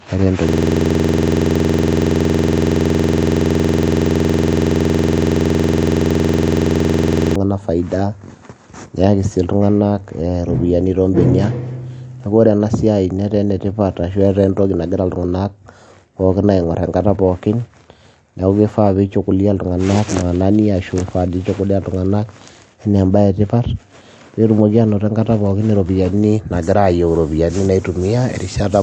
netaa entoki iltung'anak faida, neaki si iltung'anak iropiyiani tobeniak, neeku ore enasiai netaa enetipat ashu etaa entoki nagira iltung'anak pookin aing'or enkata pookin, neeku kifaa pi chukulia iltung'anak enaa ebae etipat, petumoki anoto enkata pookin iropiyiani, nagira ayieu iropiyiani naitumia, erishata